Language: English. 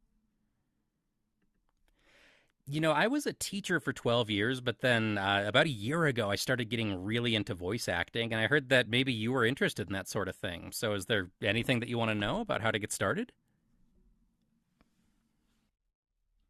You know, I was a teacher for 12 years, but then uh, about a year ago, I started getting really into voice acting, and I heard that maybe you were interested in that sort of thing. So, is there anything that you want to know about how to get started?